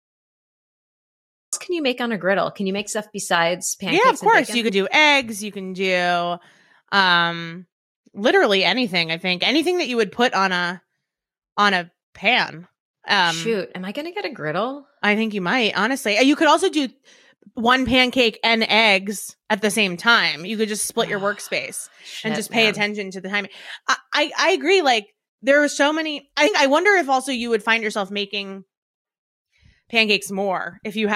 oil can you make on a griddle? Can you make stuff besides pancakes? Yeah, of course. You can do eggs. You can do um, literally anything. I think anything that you would put on a on a pan. Um, Shoot, am I going to get a griddle? I think you might. Honestly, uh, you could also do one pancake and eggs at the same time. You could just split your ah, workspace Shit, and just pay man. attention to the timing. I, I, I agree. Like there are so many. I think I wonder if also you would find yourself making pancakes more if you